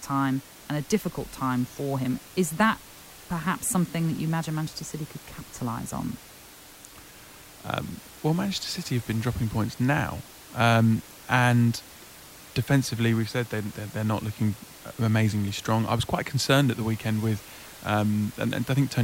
time and a difficult time for him. Is that perhaps something that you imagine Manchester City could capitalise on? Um, well, Manchester City have been dropping points now, um, and defensively, we've said they, they're, they're not looking uh, amazingly strong. I was quite concerned at the weekend with, um, and, and, I think Tony